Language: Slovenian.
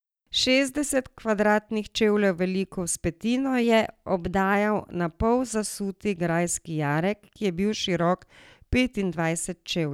Šestdeset kvadratnih čevljev veliko vzpetino je obdajal napol zasuti grajski jarek, ki je bil širok petindvajset